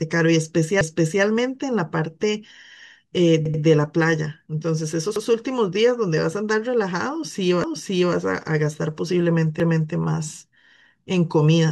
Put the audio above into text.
caro, y especialmente en la parte eh, de la playa. Entonces, esos últimos días donde vas a andar relajado, sí vas a, a gastar posiblemente más en comida.